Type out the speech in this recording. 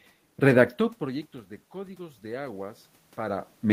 Redactó proyectos de códigos de aguas para